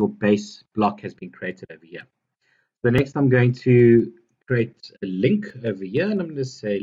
base block has been created over here. So next, I'm going to create a link over here and I'm going to say